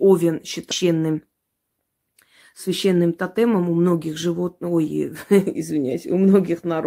Овен считался священным священным тотемом у многих животных, ой, извиняюсь, у многих народов,